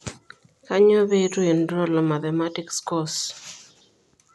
Kanyioo pee eitu iinrool wo mathematics course?